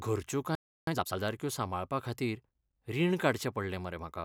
घरच्यो कांय जापसालदारक्यो सांबाळपाखातीर रीण काडचें पडलें मरे म्हाका.